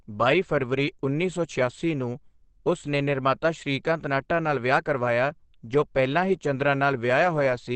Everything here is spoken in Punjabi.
ਬਾਈ ਫਰਵਰੀ ਉੱਨੀ ਸੌ ਛਿਆਸੀ ਨੂੰ, ਉਸ ਨੇ ਨਿਰਮਾਤਾ ਸ਼੍ਰੀਕਾਂਤ ਨਾਹਟਾ ਨਾਲ ਵਿਆਹ ਕਰਵਾਇਆ, ਜੋ ਪਹਿਲਾਂ ਹੀ ਚੰਦਰਾ ਨਾਲ ਵਿਆਹਿਆ ਹੋਇਆ ਸੀ